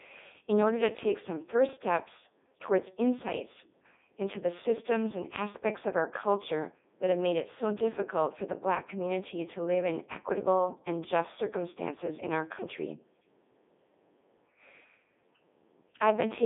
in order to take some first steps towards insights into the systems and aspects of our culture that have made it so difficult for the Black community to live in equitable and just circumstances in our country. I've been